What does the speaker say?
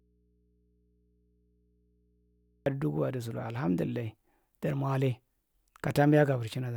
adi duguwae adi sutd wa alahamdullai dar mwaa l biyaa gabir chinadar